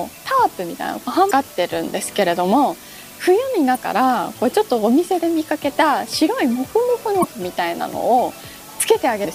タープみたいなハかってるんですけれども冬になからこうちょっとお店で見かけた白いモフモフ毛布みたいなのをつけてあげで